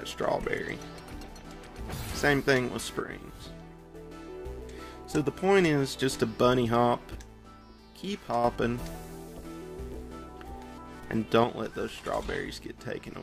strawberry. Same thing with springs. So the point is just to bunny hop, keep hopping, and don't let those strawberries get taken